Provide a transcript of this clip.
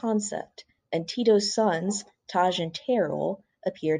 concept, and Tito's sons Taj and Taryll appeared